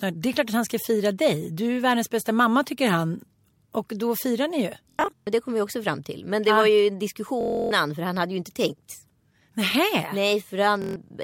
hört. Det är klart att han ska fira dig. Du är världens bästa mamma tycker han. Och då firar ni ju. Ja, men det kom vi också fram till. Men det ah. var ju en diskussion innan för han hade ju inte tänkt. Nähä. Nej, för han,